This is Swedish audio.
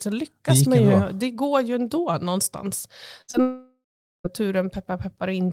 så lyckas man ju. Det går ju ändå någonstans. Sen turen, peppar peppar, att